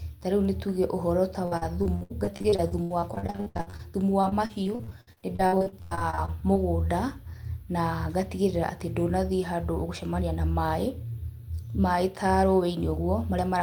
tarĩu nĩ tuge ũhoro ta wathumu, ngatigĩrĩra thũmũ wakwa ndaruta thumu wa mahiũ, nĩ ndawĩita mũgũnda, na ngatigĩrĩra atĩ ndũnathiĩ handũ ũgũcemania na maĩ, maĩ ta rũĩ-inĩ ũguo, marĩa